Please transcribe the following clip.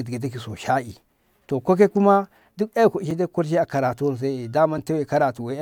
ki te gide ke so shayi to ko ke kuma duk ek ishe dai kolshe karatu zei damma karatu wa